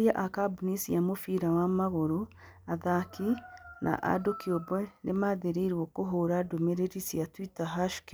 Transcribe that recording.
a kambuni cia mũbira wa magũrũ, athaki, na andũ kĩũmbe nĩ maathĩrĩirio kũhũra ndũmĩrĩri cia Twitter